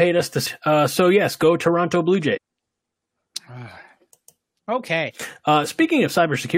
paid us to it. Uh, so, yes, go Toronto Blue Jays. okay. Uh, speaking of cybersecurity,